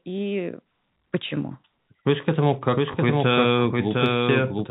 и почему? Плюс к этому как какой-то глупости,